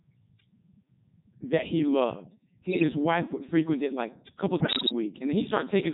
that he loved. He and his wife would frequent it like a couple times a week. And then he started taking